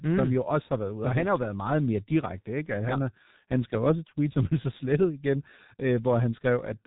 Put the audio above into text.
mm. som jo også har været ude. Og præcis. han har jo været meget mere direkte, ikke? At ja. han, han skrev også et tweet, som han så slettede igen, øh, hvor han skrev, at